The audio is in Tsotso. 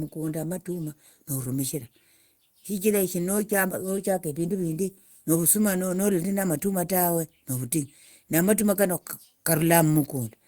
mukunda amatuma norumishira shichira eshindu nochamba nochaka evindu vindi novusuma nolali namatuma tawe novutinyu namatuma kano karula mukunda